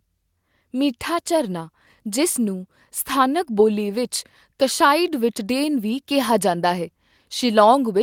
ਮਿੱਠਾ ਝਰਨਾ, ਜਿਸ ਨੂੰ ਸਥਾਨਕ ਬੋਲੀ ਵਿੱਚ ਕਸ਼ਾਇਡ ਵੀਟਡੇਨ ਵੀ ਕਿਹਾ ਜਾਂਦਾ ਹੈ, ਸ਼ਿਲੌਂਗ